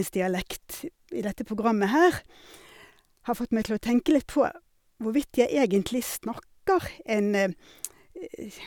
bergensdialekt i dette programmet her, har fått meg til å tenke litt på hvorvidt jeg egentlig snakker en, ja,